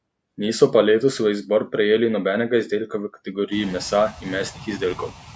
Niso pa letos v izbor prejeli nobenega izdelka v kategoriji mesa in mesnih izdelkov.